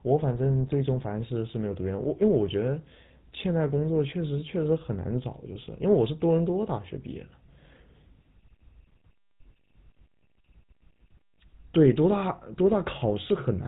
我反正最终反正是是没有读研，我因为我觉得现在工作确实确实很难找，就是因为我是多伦多大学毕业的，对，多大多大考试很难，